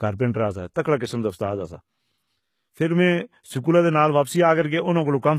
کارپنٹر آسا تگڑا قسم دا اُستاد آسا۔ پھر میں اسکول دے نال واپسی آ کر کے اُنہاں، اُنہاں لوکاں کَم